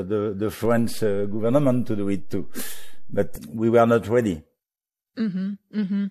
the, the French uh, government to do it too, but we were not ready. Mm-hmm, mm-hmm.